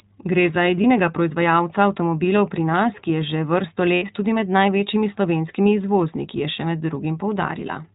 Gre za edinega proizvajalca avtomobilov pri nas, ki je že vrsto let tudi med največjimi slovenskimi izvozniki, je še med drugim poudarila.